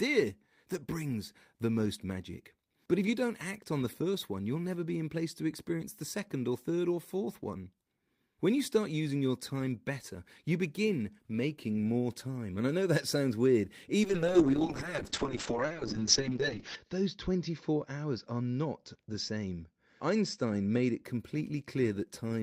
idea that brings the most magic. But if you don't act on the first one, you'll never be in place to experience the second or third or fourth one. When you start using your time better, you begin making more time. And I know that sounds weird. Even though we all have 24 hours in the same day, those 24 hours are not the same. Einstein made it completely clear that time